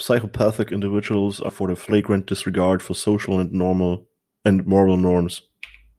Psychopathic individuals are for their flagrant disregard for social and moral norms.